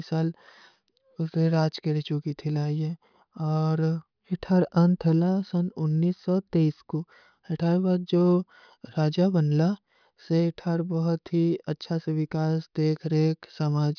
ଵିଶାଲ ଉତରେ ରାଜକିର ଚୋଗୀ ଥୀଲା ଯେ ଔର ଇତିହାର ଅନ୍ଥଲା ସନ କୁ ହେଟାର ବାଦ ଜୋ ରାଜା ବନଲା ସେ ଇତିହାର ବହୁତ ହୀ ଅଚ୍ଛା ସେ ଵିକାସ ଦେଖରେକ